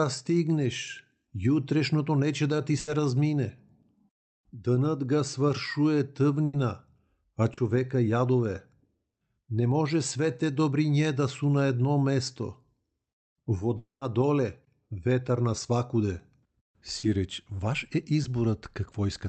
стигнеш, ютрешното не че да ти се размине». Дънът га свършуе тъвнина, а човека ядове. Не може свете добрине да су на едно место. Вода надоле, ветър на свакуде. Сиреч, ваш е изборът какво искате